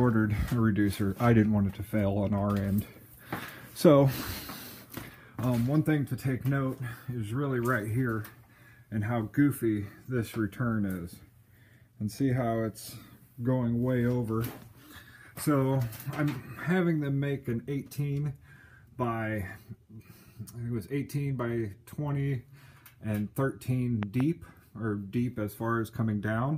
ordered a reducer. I didn't want it to fail on our end. So um, one thing to take note is really right here and how goofy this return is. And see how it's going way over. So I'm having them make an 18 by, I think it was 18 by 20 and 13 deep, or deep as far as coming down.